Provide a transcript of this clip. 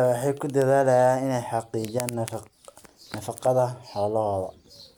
waxay ku dadaalaan inay xaqiijiyaan nafaqada xoolahooda.